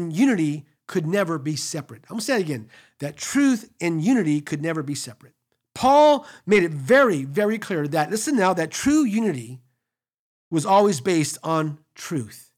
and unity could never be separate. I'm going to say that again that truth and unity could never be separate. Paul made it very, very clear that, listen now, that true unity was always based on truth.